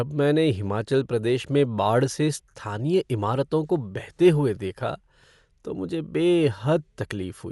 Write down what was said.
मैंने हिमाचल प्रदेश में बाढ़ से स्थानीय इमारतों को बहते हुए देखा तो मुझे बेहद तकलीफ़